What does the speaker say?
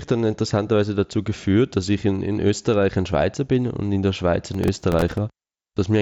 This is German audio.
dann interessanterweise dazu geführt, dass ich in, in Österreich ein Schweizer bin und in der Schweiz ein Österreicher, das mir